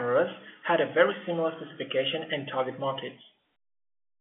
cameras had a very similar specification and target market.